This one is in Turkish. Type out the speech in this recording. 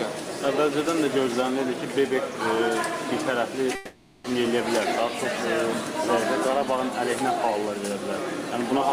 yani. Evvel önceden de gözlenirdi ki Bebek e, bir taraflı hakimliyə eləyə bilər. Daha çok, e, e, Qarabağın əleyhinə faullar verə bilər. buna